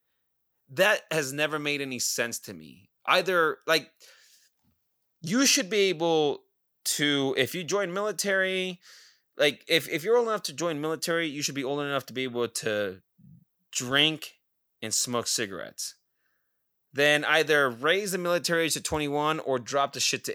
That has never made any sense to me. Either like you should be able to if you join military like if, if you're old enough to join military you should be old enough to be able to drink and smoke cigarettes then either raise the military age to 21 or drop the shit to